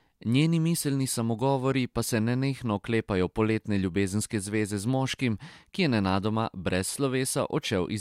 Njeni miselni samogovori pa se nenehno oklepajo poletne ljubezenske zveze z moškim, ki je nenadoma brez slovesa odšel